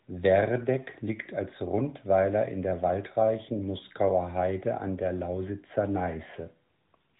Werdeck liegt als Rundweiler in der waldreichen Muskauer Heide an der Lausitzer Neiße.